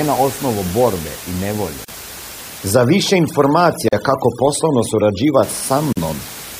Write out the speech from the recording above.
na osnovu borbe i nevolje. Za više informacija kako poslovno surađivati sa mnom,